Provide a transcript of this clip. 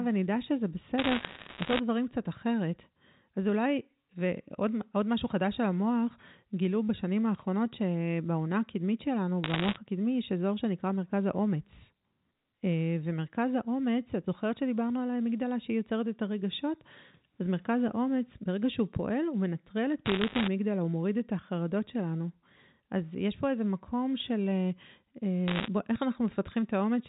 ונדע שזה בסדר לעשות דברים קצת אחרת, אז אולי, ועוד משהו חדש על המוח, גילו בשנים האחרונות שבעונה הקדמית שלנו, במוח הקדמי, יש אזור שנקרא מרכז האומץ. אה, ומרכז האומץ, את זוכרת שדיברנו על האמיגדלה שהיא יוצרת את הרגשות? אז מרכז האומץ, ברגע שהוא פועל, הוא מנטרל את פעילות האמיגדלה, הוא מוריד את החרדות שלנו. אז יש פה איזה מקום של אה, אה, בוא, איך אנחנו מפתחים את האומץ